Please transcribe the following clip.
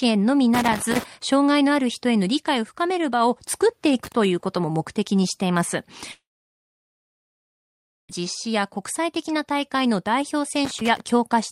援のみならず障害のある人への理解を深める場を作っていくということも目的にしています。実施や国際的な大会の代表選手や強化指